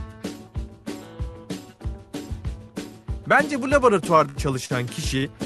Bence bu laboratuvarda çalışan kişi